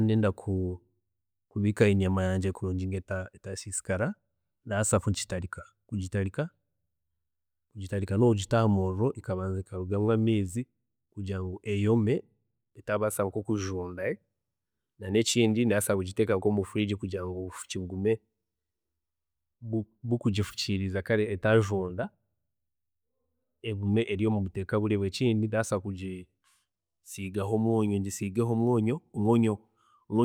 ndenda kubiika enyama yangye kurungi kugira ngu etasiisikara ndabaaasa kugitarika, kugitarika nokugita ahamuriro ekabanza ekarugamu amaizi kurira ngu eyome etabaasa nkokujunda, kandi ekindi ndabaasa kugiteeka nkomu fridge kugira ngu obufuki bugume buri kugifukiiriza kare etajunda, egume eri omubuteeka burungi, ekindi ndabaasa kugisiigaho omwonyo, ngisiigeho omwonyo habwokuba omwonyo